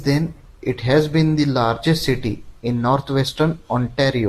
then it has been the largest city in Northwestern Ontario.